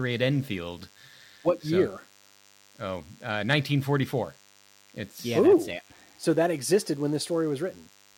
at Enfield. What so, year? Oh, uh, 1944. It's yeah, Ooh. that's it. So that existed when this story was written.